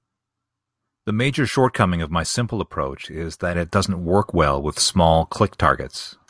The major shortcoming of my simple approach is that it doesn't work well with small click targets.